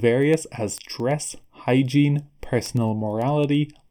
various as dress, hygiene, personal morality,